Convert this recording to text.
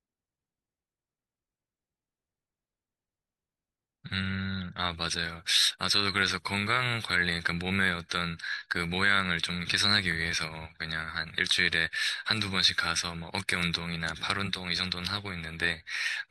음, 아, 맞아요. 아, 저도 그래서 건강 관리, 그러니까 몸의 어떤 그 모양을 좀 개선하기 위해서 그냥 한 일주일에 한두 번씩 가서 뭐 어깨 운동이나 팔 운동 이 정도는 하고 있는데